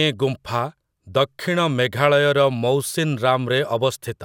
ଗୁମ୍ଫା ଦକ୍ଷିଣ ମେଘାଳୟର ମଉସିନରାମରେ ଅବସ୍ଥିତ ।